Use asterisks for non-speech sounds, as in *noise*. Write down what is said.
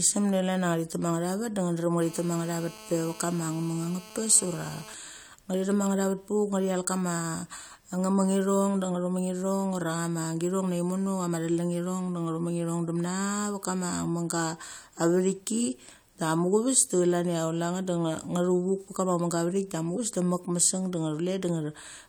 Isem de chlan cha ngchi tek ma chama vet, de ng drem ngchi tek ma chama vet pe vet kama nge meng angpes ura, ngehi thek ma nget puk ngithat kama angemenithong de ngthu mangi thong ura ama githong nei mono ama thlang ma ngthu meng ngthon *unintelligible* demna vekama menga vechiki, da muchvus da chlan ia chula nget da ngthu vuk pek kama angemang ga muves da mekmesng de chule da ngthet